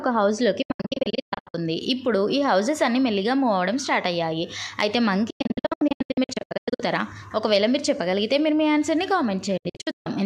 ఒక హౌస్లోకి మంకీ వెళ్ళి దాక్కుంది ఇప్పుడు ఈ హౌసెస్ అన్నీ మెల్లిగా మూవ్ అవ్వడం స్టార్ట్ అయ్యాయి అయితే మంకీ ఎందులో ఉంది అనేది మీరు చెప్పగలుగుతారా ఒకవేళ మీరు చెప్పగలిగితే మీరు మీ ఆన్సర్ని కామెంట్ చేయండి చూద్దాం